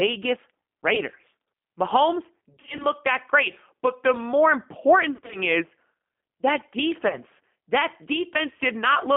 Vegas Raiders. Mahomes didn't look that great. But the more important thing is that defense. That defense did not